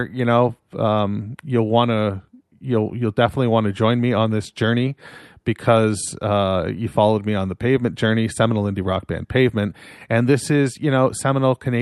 you know um, you'll want to you'll you'll definitely want to join me on this journey because uh, you followed me on the pavement journey, seminal indie rock band Pavement. And this is, you know, seminal